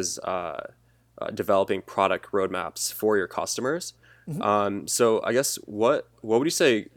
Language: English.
is uh, uh, developing product roadmaps for your customers. Mm-hmm. Um, so I guess what what would you say